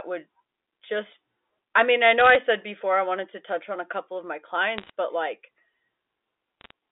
would just, I mean, I know I said before I wanted to touch on a couple of my clients, but like